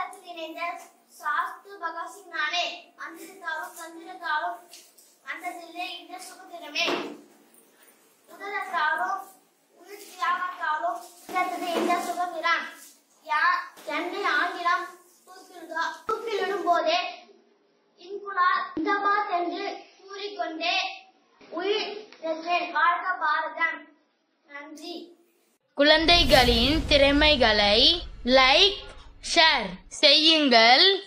ஏகத்தில் இணைந்த சாஸ்து பகத்சிங் நானே அந்த ஆங்கிலம் போதே கூறிக்கொண்டே உயிர் நன்றி குழந்தைகளின் திறமைகளை லைக் ஷேர் செய்யுங்கள்